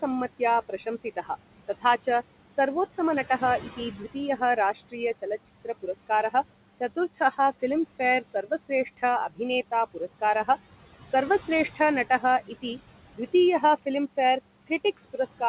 सर्वसम्मत्या प्रशंसितः, तथा च सर्वोत्तम नटः इति द्वितीयः राष्ट्रिय चलच्चित्र पुरस्कारः, चतुर्थः फिल्म् फेर् सर्वश्रेष्ठ अभिनेता पुरस्कारः, सर्वश्रेष्ठ नटः इति द्वितीयः फिल्म् फेर् क्रिटिक्स् पुरस्कारः